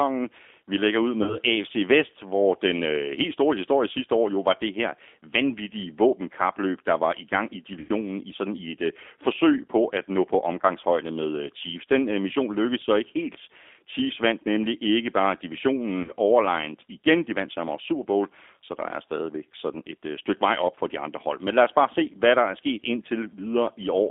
Vi lægger ud med AFC Vest, hvor den uh, helt store historie sidste år jo var det her vanvittige våbenkapløb, der var i gang i divisionen i sådan i et uh, forsøg på at nå på omgangshøjde med øh, Chiefs. Den øh, mission lykkedes så ikke helt, Chiefs vandt nemlig ikke bare divisionen overlegent igen, de vandt sammen også Super Bowl, så der er stadigvæk sådan et øh, stykke vej op for de andre hold. Men lad os bare se, hvad der er sket indtil videre i år